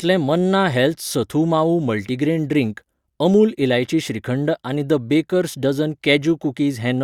मन्ना health sathu maavu multigrain drink , Amul इलायची श्रीखंड आनी The Baker's Dozen cashew cookies हे